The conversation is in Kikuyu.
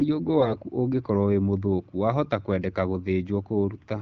Wariũngũ waku ũngĩkoro wĩ mũthũku, wahota kwendeka gũthĩnjo kũũruta.